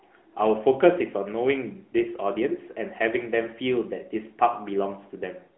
our focus is on knowing this audience and having them feel that this park belongs to them